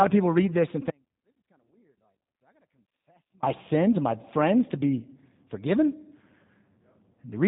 lot of people read this and my sin to my friends to be forgiven? And the